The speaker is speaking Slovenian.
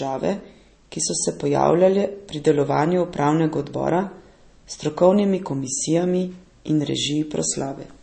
težave, ki so se pojavljale pri delovanju upravnega odbora s strokovnimi komisijami in režiji proslave.